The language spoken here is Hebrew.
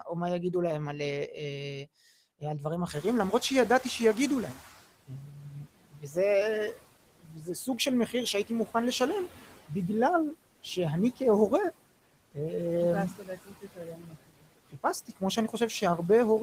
או מה יגידו להם על, אה, על דברים אחרים, למרות שידעתי שיגידו להם. אמ, וזה, וזה סוג של מחיר שהייתי מוכן לשלם, בגלל שאני כהורה... אמ, חיפשת בעצם קריטריונים אחרים. חיפשתי, כמו שאני חושב שהרבה